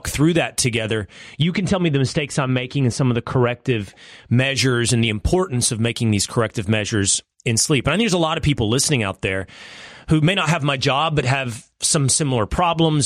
through that together, you can tell me the mistakes I'm making and some of the corrective measures and the importance of making these corrective measures in sleep. And I think there's a lot of people listening out there who may not have my job, but have some similar problems